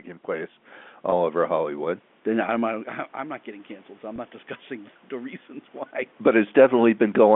place all over Hollywood. I'm uh, I'm not getting canceled, so I'm not discussing the reasons why. But it's definitely been going